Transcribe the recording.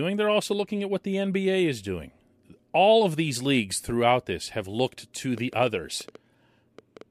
doing. They're also looking at what the NBA is doing all of these leagues throughout this have looked to the others